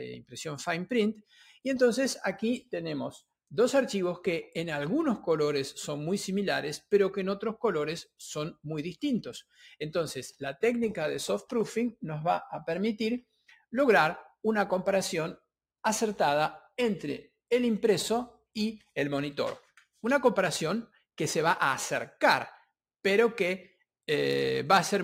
de impresión fine print. Y entonces aquí tenemos dos archivos que en algunos colores son muy similares, pero que en otros colores son muy distintos. Entonces la técnica de soft proofing nos va a permitir lograr una comparación acertada entre el impreso y el monitor. Una comparación que se va a acercar, pero que eh, va a ser